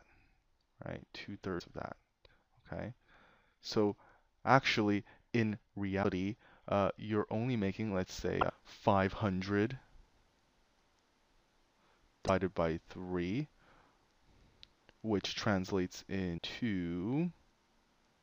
right? Two thirds of that. Okay. So actually, in reality, uh, you're only making, let's say, uh, 500 divided by 3, which translates into